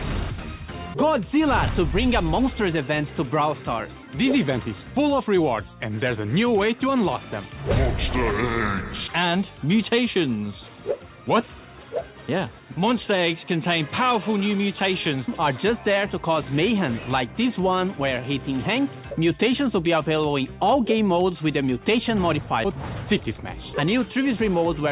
Godzilla to bring a monstrous event to Brawl Stars. This event is full of rewards and there's a new way to unlock them. Monster eggs! And mutations. What? Yeah. Monster eggs contain powerful new mutations. Are just there to cause mayhem, like this one where hitting Hank. Mutations will be available in all game modes with a mutation modifier City Smash. A new tributary mode where